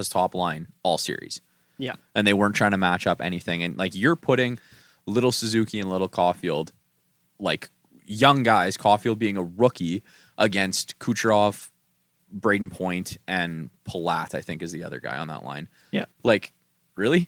top line all series. Yeah, and they weren't trying to match up anything. And like you're putting Little Suzuki and Little Caufield, like young guys, Caufield being a rookie against Kucherov, Brayden Point, and Palat, I think is the other guy on that line. Yeah. Like, really?